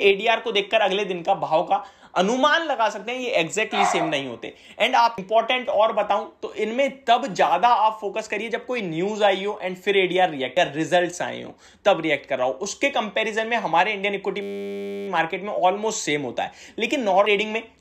ADR को देखकर अगले दिन का भाव का अनुमान लगा सकते हैं ये एग्जैक्टली सेम नहीं होते एंड आपको इंपॉर्टेंट और बताऊं तो इनमें तब ज्यादा आप फोकस करिए जब कोई न्यूज आई हो एंड फिर एडीआर रिएक्ट या रिजल्ट आए हो तब रिएक्ट कर रहा हो उसके कंपेरिजन में हमारे इंडियन इक्विटी मार्केट में ऑलमोस्ट सेम होता है लेकिन नॉर्मली ट्रेडिंग में